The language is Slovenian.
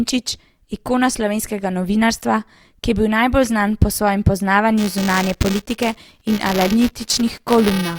ikona slovenskega novinarstva, ki je bil najbolj znan po svojem poznavanju zunanje politike in analitičnih kolumnah.